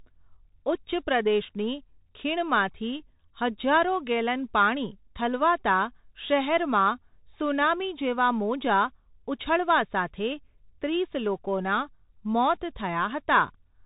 ઉચ્ચ પ્રદેશની, ખીણમાંથી, હજારો ગેલન પાણી, ઠલવાતા, શહેરમાં, સુનામી જેવા મોજાં, ઉછળવા સાથે, ત્રીસ લોકોનાં, મોત થયાં હતા,